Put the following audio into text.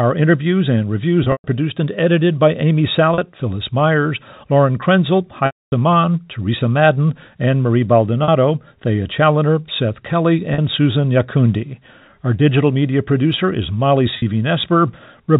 Our interviews and reviews are produced and edited by Amy Sallet, Phyllis Myers, Lauren Krenzel, Heidi Saman, Teresa Madden, Anne Marie Baldonado, Thea Challoner, Seth Kelly, and Susan Nyakundi. Our digital media producer is Molly Seavy-Nesper.